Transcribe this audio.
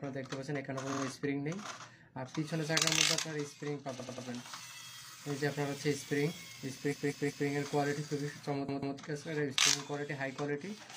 আপনারা দেখতে পাচ্ছেন এখানে কোনো স্প্রিং নেই আর পিছনে চাকার মধ্যে আপনারা স্প্রিং পাবেন এই যে আপনার হচ্ছে স্প্রিং স্প্রিংয়ের কোয়ালিটি খুবই চমৎকার স্প্রিং কোয়ালিটি হাই কোয়ালিটি